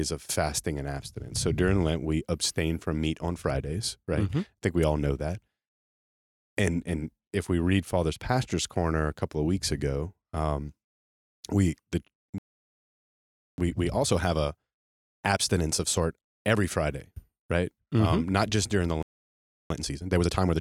of fasting and abstinence. So during Lent, we abstain from meat on Fridays, right? Mm-hmm. I think we all know that and and if we read Father's Pastor's Corner a couple of weeks ago, um, we the we we also have a abstinence of sort every Friday, right? Um, mm-hmm. Um, not just during the Lenten season. There was a time where the